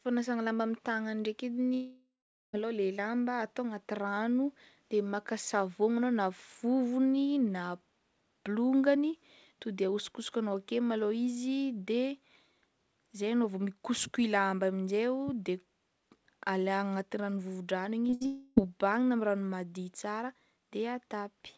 fagnasana lamba amy tagnagnany ndraiky ediny malôha le lamba atao agnaty rano de maka savôgno anao na vovony na bolongany to de ahosokosoka anao ake malôha izy de zay anao vao mikosoko i lamba aminjay o de alagna agnaty rano vovodrano igny izy kobagnina amy rano madio tsara de atapy.